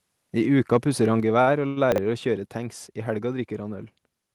I uka pusser han gevær og lærer å kjøre tanks, i helga drikker han øl.